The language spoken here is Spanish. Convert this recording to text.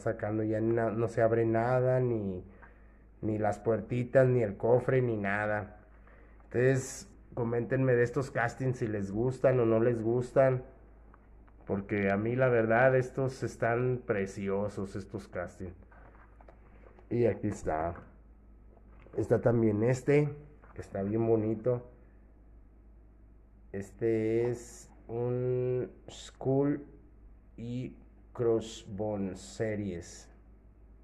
sacando, ya no se abre nada, ni, ni las puertitas, ni el cofre, ni nada. Entonces, coméntenme de estos castings si les gustan o no les gustan, porque a mí la verdad estos están preciosos, estos castings. Y aquí está. Está también este, que está bien bonito. Este es un Skull y Crossbone Series